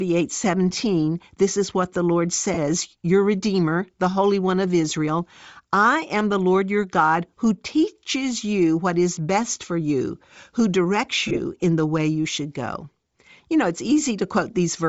48 17, this is what the Lord says, Your Redeemer, the Holy One of Israel, I am the Lord your God who teaches you what is best for you, who directs you in the way you should go. You know, it's easy to quote these